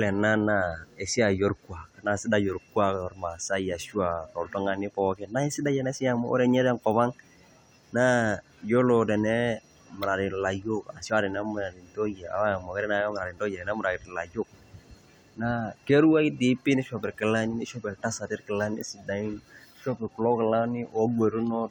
ena naa esiai orkuak naa sidai orkuak tormaasai ashu a to oltung'ani pookin naye sidai ena siai amu ore nye tenkop ang' naa iyiolo tenemurati ilayiok ashu a tenemurati ntoyie kake mokure naa apa emurati ntoyie, enimurati ilayiok naa keruai dii pii, nishopi irkilani, nishopi iltasati ilkilani sidain, nishopi kulo kilani oogwetuno